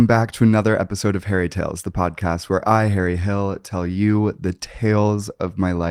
back to another episode of Harry Tales, the podcast where I, Harry Hill, tell you the tales of my life